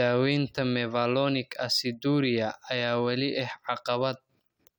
Daaweynta mevalonic aciduria ayaa weli ah caqabad.